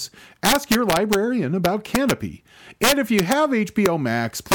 Ask your librarian about Canopy. And if you have HBO Max,